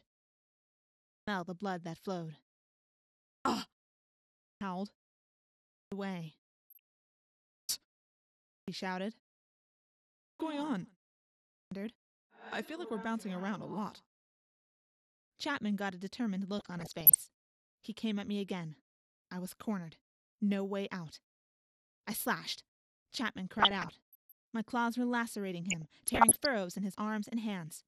smell the blood that flowed. Ah! howled. He away. it! shouted. going on? wondered. I feel like we're bouncing around a lot. Chapman got a determined look on his face. He came at me again. I was cornered. No way out. I slashed. Chapman cried out. My claws were lacerating him, tearing furrows in his arms and hands.